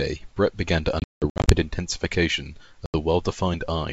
day, Bret began to undergo rapid intensification, a well-defined eye